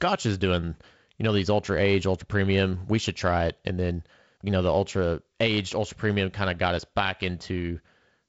Scotch is doing you know these ultra age, ultra premium, we should try it. And then you know the ultra aged, ultra premium kind of got us back into